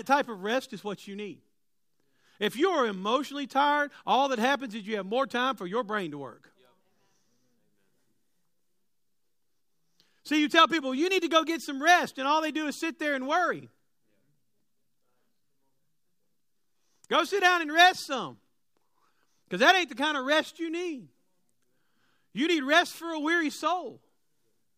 type of rest is what you need. If you are emotionally tired, all that happens is you have more time for your brain to work. See, you tell people, you need to go get some rest, and all they do is sit there and worry. Go sit down and rest some. Because that ain't the kind of rest you need. You need rest for a weary soul.